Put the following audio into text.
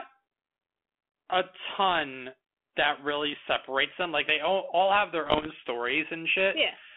a ton that really separates them. Like they all, all have their own stories and shit. Yeah.